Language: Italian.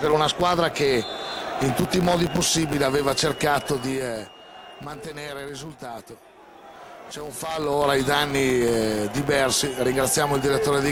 per una squadra che in tutti i modi possibili aveva cercato di eh, mantenere il risultato. C'è un fallo ora ai danni eh, di Bersi, ringraziamo il direttore di